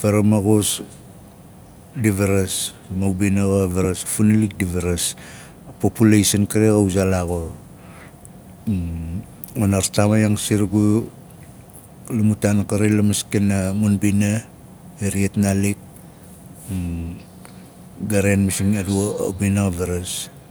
fara maxus di varas ma ubing xa varas a funalik di varas a populeisan kari xa wuzaa laaxur wana rataamaaiang siragu la mutaan a kari la maskana mun mbina iriyat naalik ga rean masing adu a ubina xa